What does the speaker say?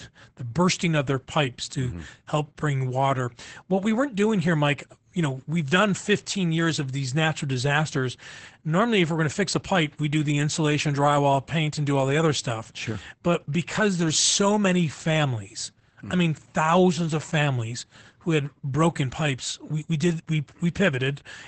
the bursting of their pipes to mm-hmm. help bring water. What we weren't doing here, Mike, you know, we've done 15 years of these natural disasters. Normally, if we're going to fix a pipe, we do the insulation, drywall, paint, and do all the other stuff. Sure. But because there's so many families, mm-hmm. I mean, thousands of families who had broken pipes, we, we did we we pivoted